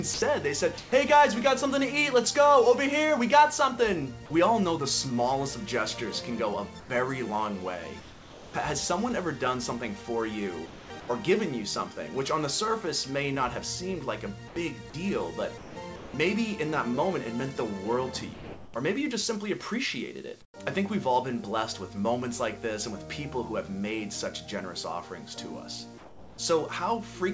Instead, they said, hey guys, we got something to eat, let's go, over here, we got something! We all know the smallest of gestures can go a very long way. Has someone ever done something for you or given you something, which on the surface may not have seemed like a big deal, but Maybe in that moment it meant the world to you, or maybe you just simply appreciated it. I think we've all been blessed with moments like this and with people who have made such generous offerings to us. So how